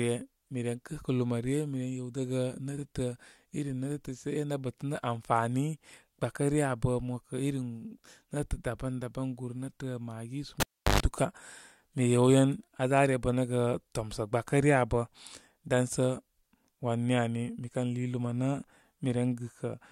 re mi ren kə kə lunin ryə, mi ren yewdəgə netətə iri ne tətə sə én abətənə amfani gbakə ryə abə mokə iri netə daban daban gur netə maggi su duka. Mi yewyen aza are bənəgə tomsə gbakə ryə abə, dan sə wan ni ani. Mikən lii lúma nə miren gɨkə